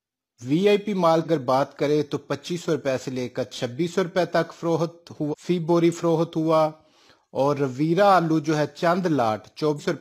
VIP माल अगर बात करें तो पच्चीस सौ रुपये से लेकर छब्बीस सौ रुपये तक फ़रोहत हुआ फ़ी बोरी फ़रोहत हुआ और रवीरा आलू जो है चंद लाट चौबीस सौ